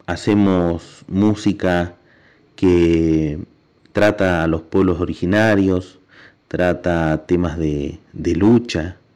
hacemos música que trata a los pueblos originarios, trata temas de, lucha